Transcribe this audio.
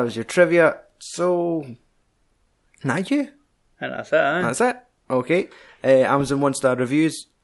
was your trivia. So, thank you. And that's it. Eh? That's it. Okay. Uh, Amazon one star reviews.